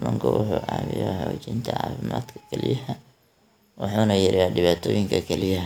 Kalluunku wuxuu caawiyaa xoojinta caafimaadka kelyaha wuxuuna yareeyaa dhibaatooyinka kelyaha.